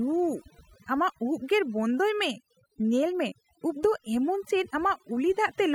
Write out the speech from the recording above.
U! ᱟᱢᱟᱜ ᱩᱯ ᱜᱮᱨ ᱵᱚᱱᱫᱚᱭ ᱢᱮ ᱾ ᱧᱮᱞ ᱢᱮ, ᱩᱯ ᱫᱚ ᱮᱢᱚᱱ ᱪᱮᱫ ᱟᱢᱟᱜ ᱩᱞᱤ ᱫᱟᱜᱛᱮ